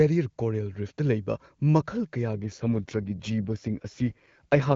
barrier coral ꯔꯤꯐꯇ ꯂꯩꯕ ꯃꯈꯜ ꯀꯌꯥꯒꯤ ꯁꯃꯨꯗ꯭ꯔꯒꯤ ꯖꯤꯕꯁꯤꯡ ꯑꯁꯤ ꯑꯩꯍꯥꯛ